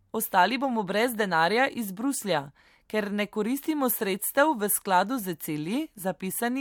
Ostali bomo brez denarja iz Bruslja, ker ne koristimo sredstev v skladu z cilji, zapisanimi